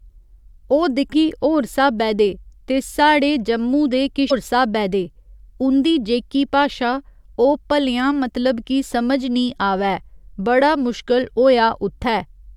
ओह् दिक्खने गी होर स्हाबै दे ते साढ़े जम्मू दे किश होर स्हाबै दे उं'दी जेह्की भाशा ओह् भलेंआं मतलब कि समझ निं आवै बड़ा मुश्कल होएआ उत्थै